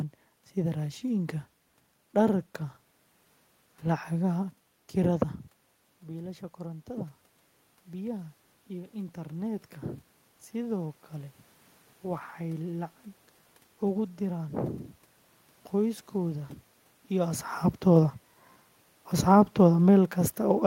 sida raashinka, dharka, lacagaha kirada, biilasha korontada, biyaha iyo internetka, sidoo kale waxay lacag ugu diraan qoysaskooda iyo asxaabtooda meel kasta oo